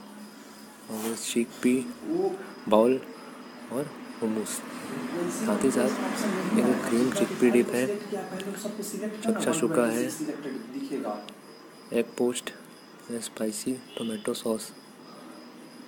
सब वहा के लोग मन ज्यादा खाथे।